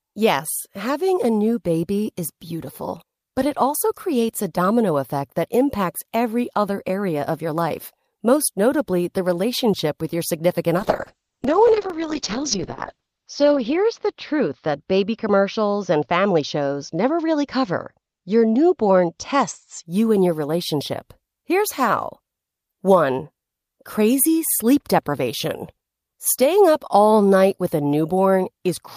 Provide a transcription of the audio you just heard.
Yes, having a new baby is beautiful, but it also creates a domino effect that impacts every other area of your life, most notably the relationship with your significant other. No one ever really tells you that. So here's the truth that baby commercials and family shows never really cover your newborn tests you and your relationship. Here's how. 1. Crazy sleep deprivation. Staying up all night with a newborn is